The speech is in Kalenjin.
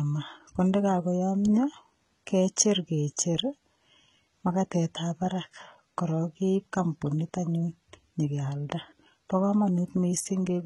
ko ndikakoyomyo kechir kecher makatetab barak korok keibu kampunit anyun nyikealda bi komonut mising'